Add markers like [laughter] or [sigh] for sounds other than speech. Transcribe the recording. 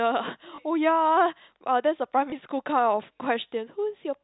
[laughs] oh ya ah uh that's a primary school kind of question who's your